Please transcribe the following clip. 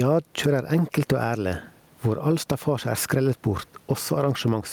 kjører enkelt og ærlig , hvor all staffasje er skrellet bort også arrangementsmessig.